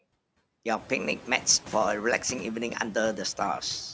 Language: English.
your picnic mats for a relaxing evening under the stars